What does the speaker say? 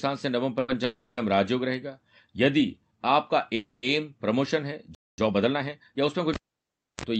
स्थान से नवम पंचम राजयोग रहेगा यदि आपका एम प्रमोशन है जॉब बदलना है या उसमें कुछ तो